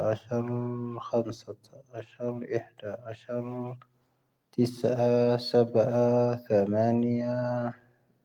ⴽⵀⴰⵎⵙⴰⵜⴰⵀⴰⵙⵀⴰⵔ. ⵉⵀⴰ'ⴷⴰⴰⵙⵀⴰⵔ. ⵜⵉⵙⴰⴰ. ⵙⴰⴱⴰⴰ. ⵜⵀⴰⵎⴰⵏⵉⴰ. ⴽⵀⴰⵎⵙⴰ.